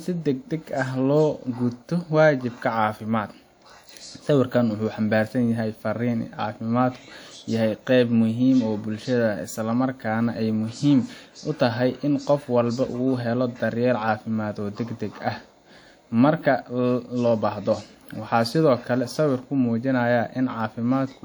si degdeg ah loo guto waajibaadka caafimaad. Sawirkan wuxuu xambaarsan yahay farriin ah in caafimaadku yahay qayb muhiim u ah bulshada, isla markaana ay muhiim tahay in qof walba helo daryeel caafimaad oo degdeg ah marka loo baahdo. Waxaa sidoo kale sawirku muujinayaa in caafimaadka